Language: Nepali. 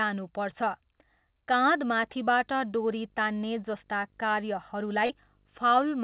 जानुपर्छ, काँधमाथिबाट डोरी तान्ने जस्ता कार्यहरूलाई फाउल मान्न